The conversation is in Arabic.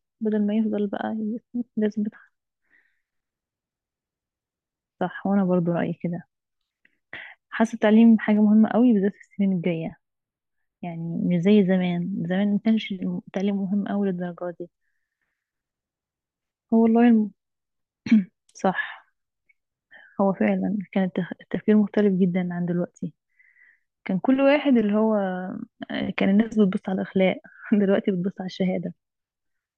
بدل ما يفضل بقى ي- لازم يتخ- صح وأنا برضو رأيي كده حاسة التعليم حاجة مهمة قوي بالذات في السنين الجاية يعني مش زي زمان زمان ما كانش التعليم مهم أوي للدرجة دي هو والله الم- صح هو فعلا كان التخ- التفكير مختلف جدا عن دلوقتي كان كل واحد اللي هو آه، كان الناس بتبص على الأخلاق دلوقتي بتبص على الشهادة